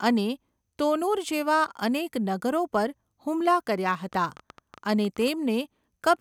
અને તોનુર જેવા અનેક નગરો પર હુમલા કર્યા હતા અને તેમને